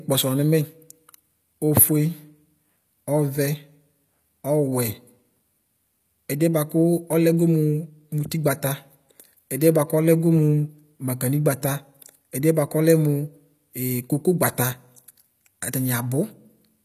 ɔkpɔsɔ lanʋ mɔ ɔvɛ ɔwɛ ɛdiɛ bvʋakʋ ɔlɛ ƒoo mi mvtigbata ɛdiɛ bvʋakʋ ɔlɛ ƒoo mi makamigbato ɛdie bʋakʋ ɔlɛmʋ e kokogbata atani abo